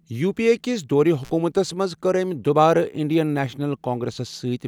U P A کِس دورِ حکوٗمتَس منٛز کٔر أمی دُوبارٕ اِنڈین نیشنَل کانٛگریسَس سٟتی